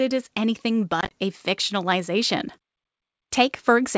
it is anything but a fictionalization. Take, for